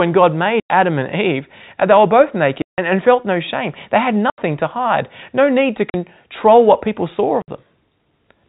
when God made Adam and Eve, they were both naked and, and felt no shame. They had nothing to hide, no need to control what people saw of them.